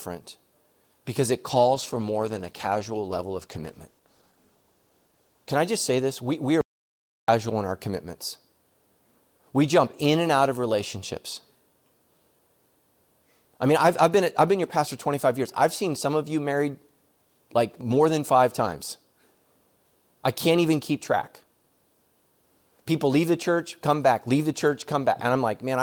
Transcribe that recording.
different because it calls for more than a casual level of commitment. Can I just say this? We, we are casual in our commitments. We jump in and out of relationships. I mean, I've, I've, been, I've been your pastor 25 years. I've seen some of you married like more than five times. I can't even keep track. People leave the church, come back, leave the church, come back. And I'm like, man, I